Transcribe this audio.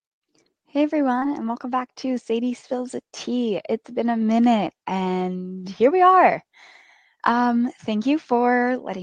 Hey everyone, and welcome back to Sadie Spills a Tea. It's been a minute, and here we are. Um, thank you for letting